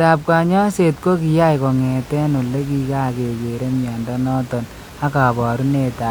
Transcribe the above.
kaany'ayseet ko kiyaae kong'etee ole kikakekere mnyando noton ak kaabarunetap